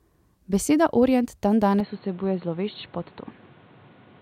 Beseda orient dandanes vsebuje zlovešč podton.